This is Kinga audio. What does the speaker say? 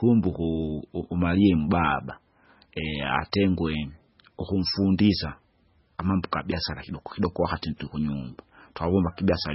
ndikukumbuku u- umalyimu baba, atengue, ukumfundisa, amambo gabiasara kidoko kidoko wakati ntukunyumba. twavomba kibiasara